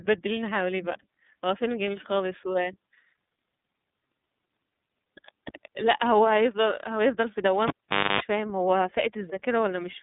متبدلين حواليه بقى هو فيلم جميل خالص و... لا هو هيفضل هو يفضل في دوامة فاهم هو فاقد الذاكرة ولا مش